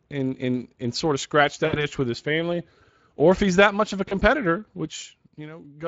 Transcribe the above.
and and and sort of scratch that itch with his family, or if he's that much of a competitor, which you know Gus